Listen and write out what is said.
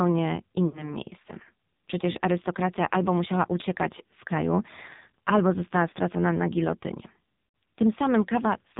zupełnie innym miejscem. Przecież arystokracja albo musiała uciekać z kraju, albo została stracona na gilotynie. Tym samym kawa